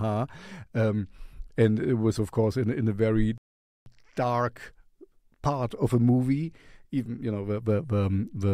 Um, and it was of course in in a very dark part of a movie. Even you know the the the, um, the